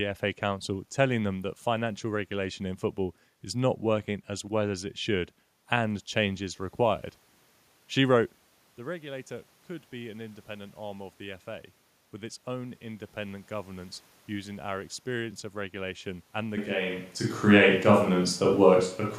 the FA Council telling them that financial regulation in football is not working as well as it should and changes required. She wrote, The regulator could be an independent arm of the FA, with its own independent governance, using our experience of regulation and the game to create governance that works across